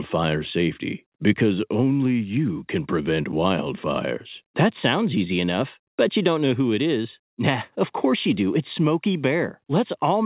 wildfire safety because only you can prevent wildfires. That sounds easy enough. Bet you don't know who it is. Nah, of course you do. It's Smokey Bear. Let's all